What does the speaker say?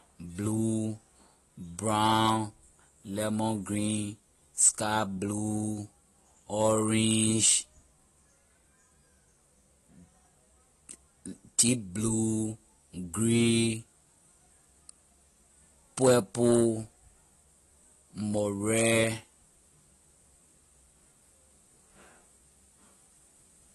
blue, brown, lemon- green, sky- blue orange, deep blue, grey, purple, mor- red,